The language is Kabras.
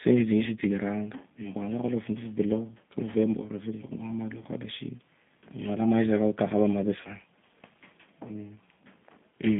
tsinyinji tsirangaa unyala khwanza khukhola fundi fuvulaa